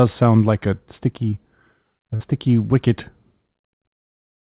does sound like a sticky, a sticky wicket,